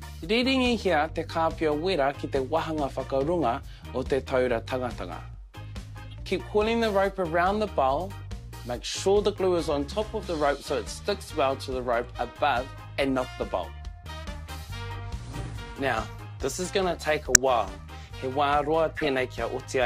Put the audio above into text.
Riringi hia te kāpio wera ki te wahanga whakarunga o te taura tangatanga. Keep pulling the rope around the bowl. Make sure the glue is on top of the rope so it sticks well to the rope above and not the bowl. Now, this is going to take a while. He wā roa tēnei kia oti ai